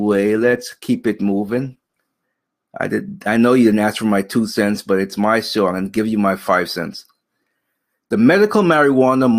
let's keep it moving. I did I know you didn't ask for my two cents, but it's my show. I'm gonna give you my five cents. The medical marijuana